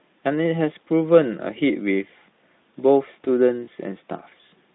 and IT has proven A hit with both students and staffs